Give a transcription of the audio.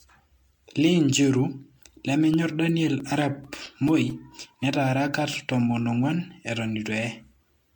Lee Njiru:lemenyor Daniel Arap Moi'netaraa kat tomon onguan'eton etu eye .